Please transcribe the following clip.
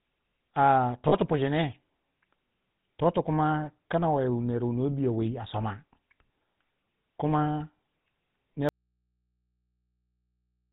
a totu puchi ne totu kana wono wu no biyo wi a soma kuma ner wi,